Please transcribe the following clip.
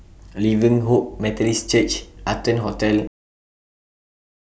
Living Hope Methodist Church Arton Hotel